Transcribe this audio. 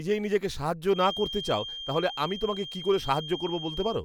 নিজেই নিজেকে সাহায্য না করতে চাও তাহলে আমি তোমাকে কি করে সাহায্য করবো বলতে পারো!